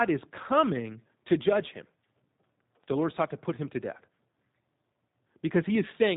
is coming to judge him. The Lord sought to put him to death. Because he is saying,